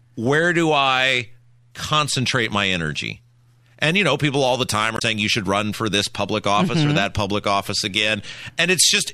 Where do I concentrate my energy? And, you know, people all the time saying you should run for this public office mm-hmm. or that public office again. And it's just,